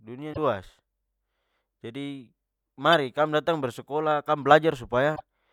dunia luas. Jadi, mari kam dating bersekolah, kam datang belajar supaya